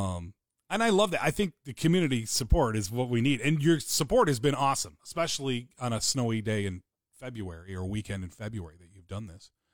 um and I love that. I think the community support is what we need, and your support has been awesome, especially on a snowy day in February or weekend in February that you've done this.